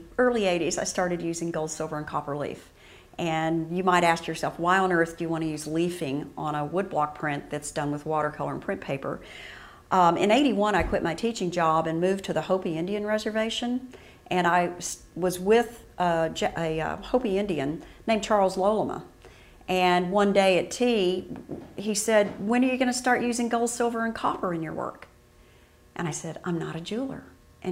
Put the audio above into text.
early 80s, I started using gold, silver, and copper leaf. And you might ask yourself, why on earth do you want to use leafing on a woodblock print that's done with watercolor and print paper? Um, in 81, I quit my teaching job and moved to the Hopi Indian Reservation. And I was with a, a, a uh, Hopi Indian named Charles Loloma. And one day at tea, he said, When are you going to start using gold, silver, and copper in your work? And I said, I'm not a jeweler. And